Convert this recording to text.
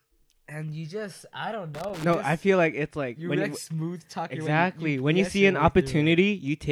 and you just I don't know. no, just, I feel like it's like you when like you, smooth talking. Exactly. When you, you, when you see an opportunity, you take